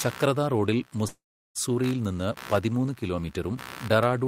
ചക്രത റോഡിൽ മുസ്സൂറിയിൽ നിന്ന് പതിമൂന്ന് കിലോമീറ്ററും ഡെറാഡൂണിൽ